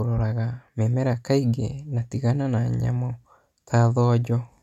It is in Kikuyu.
kũroraga mĩmera kainge na tigana na nyamũ ta thonjo.